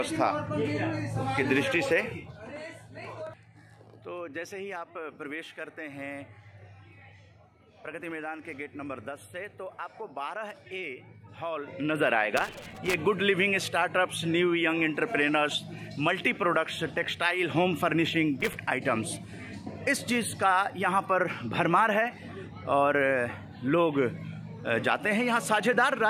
व्यवस्था की दृष्टि से तो जैसे ही आप प्रवेश करते हैं प्रगति मैदान के गेट नंबर 10 से तो आपको 12 ए हॉल नज़र आएगा ये good living startups new young entrepreneurs multi products textile home furnishing gift items इस चीज़ का यहाँ पर भरमार है और लोग जाते हैं यहाँ साझेदार